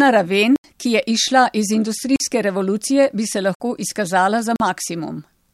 raven, ki je izšla iz industrijske revolucije, bi se lahko izkazala za maksimum.